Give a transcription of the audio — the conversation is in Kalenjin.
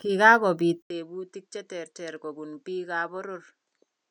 Kikakobit tebutik cheterter kobun bikap boror